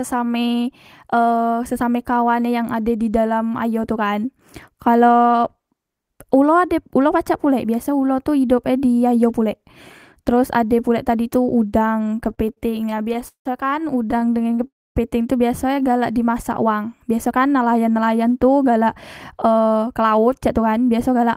sesame e sesame kawane yang ade di dalam ayo tu kan kalok ulo ad ulo pacak pulek biaso ulo tu idop e di ayo pulek teros ade pulek tadi tu udang kepeteng nah biaso kan udang ngan kepeteng tu biaso e galak di masak wang biaso kan nelayan nelayan tu galak e ke laot cak tu kan biaso galak